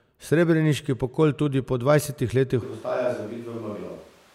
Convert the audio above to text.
Srebreniški pokol tudi po dvajsetih letih ostaja zavit v meglo.